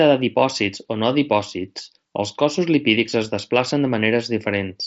d'adipòcits o no-adipòcits, els cossos lipídics es desplacen de maneres diferents.